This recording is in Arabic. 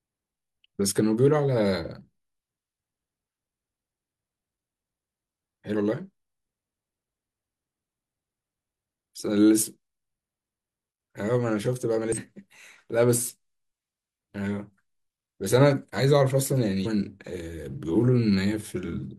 بس كانوا بيقولوا على حلوه والله بس انا لسه اه ما انا شفت بقى ماليزيا لا بس اه بس انا عايز اعرف اصلا يعني عموما آه، بيقولوا ان هي في ال...